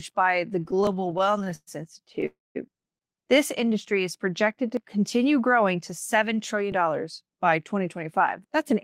by the Global Wellness Institute, this industry is projected to continue growing to $7 trillion by 2025. That's an